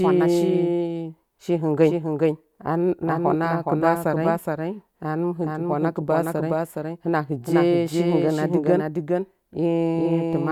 hwanashii – shi hɨnggəi ahɨn-hinəa hwana kɨba sarəing ahɨmɨ hɨna hɨjə’ə shi hɨggəna digən i